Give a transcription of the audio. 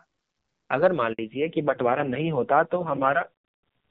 अगर मान लीजिए कि बंटवारा नहीं होता तो हमारा